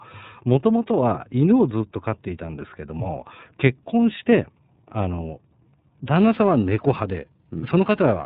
もともとは犬をずっと飼っていたんですけども結婚してあの旦那さんは猫派でその方は